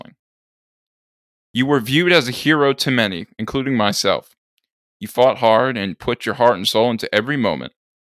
You were viewed as a hero to many, including myself. You fought hard and put your heart and soul into every moment,